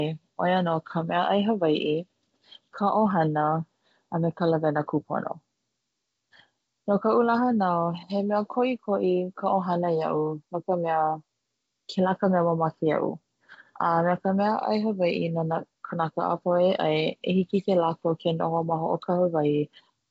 ʻoia no ka meaʻai hawaiʻi, ka ʻohana a me ka lawena kupono, no koʻu la hanau he mea koʻikoʻi ka ʻohana iaʻu no ka mea kela ka mamake iaʻu a no ka meaʻai hawaiʻi nona kanaka apau ai e hiki ke lakou ke noho ma hoʻokahi wahi